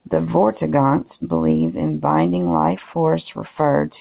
the Vortigaunts believe in a binding life-force referred